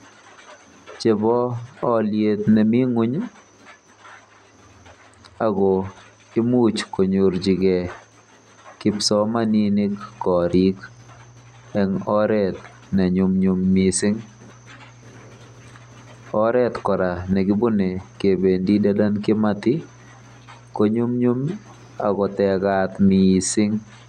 chebo oliet nemi ng'ony ako imuch konyorchigei kipsomaninik korik eng oret nenyumnyum mising. Oret kora nekibune kebendi Dedan Kimathi konyumnyum akotekat mising.